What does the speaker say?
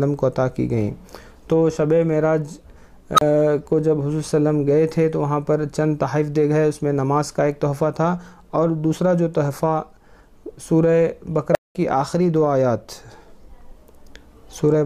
वसल्लम को अता की गई तो शब मराज को जब हजूर सल्लम गए थे तो वहाँ पर चंद तहफ़ दे गए उसमें नमाज का एक तहफ़ा था और दूसरा जो तहफ़ा सूर्य बकरा की आखिरी दो आयात सूर्य